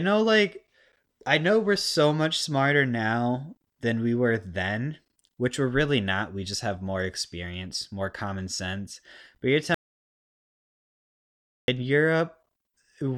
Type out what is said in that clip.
know like I know we're so much smarter now than we were then, which we're really not. We just have more experience, more common sense. But you're telling in Europe